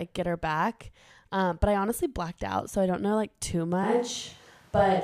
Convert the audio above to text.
like get her back. Um, but I honestly blacked out, so I don't know like too much, but